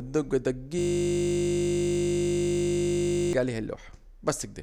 ودج دجيج عليها اللوحة بس اكده